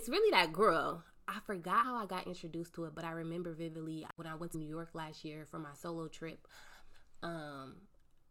it's really that girl. I forgot how I got introduced to it, but I remember vividly when I went New York last year for my solo trip. Um,